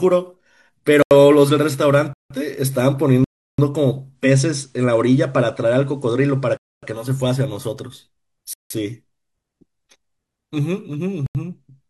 juro, pero los del restaurante estaban poniendo como peces en la orilla para atraer al cocodrilo para que no se fuera hacia nosotros. Sí. Ujú, ujú, ujú.